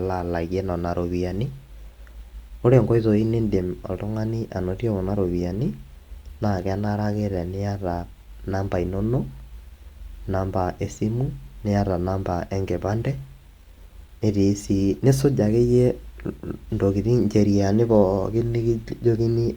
alakie nena ropiyiani. Ore inkoitoii nidim oltung'ani anotie kuna ropiyiani, naa kenare ake teniata inamba inonok, namba esimu, niata namba enkipande, netii si nisuj akeyie intokiting incheriani pookin likijokini